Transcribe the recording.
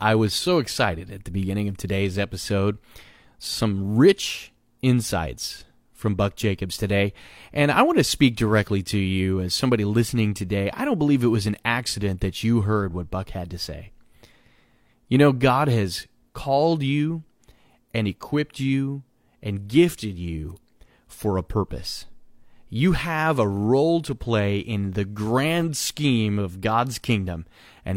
I was so excited at the beginning of today's episode. Some rich insights from Buck Jacobs today. And I want to speak directly to you as somebody listening today. I don't believe it was an accident that you heard what Buck had to say. You know, God has called you and equipped you and gifted you for a purpose. You have a role to play in the grand scheme of God's kingdom and